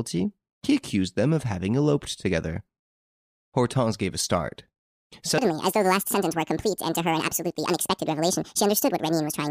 He accused them of having eloped together. Hortense gave a start. Suddenly, as though the last sentence were a complete and to her an absolutely unexpected revelation, she understood what Renine was trying